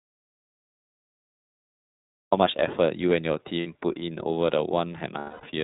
much effort you and your team put in over the one and a half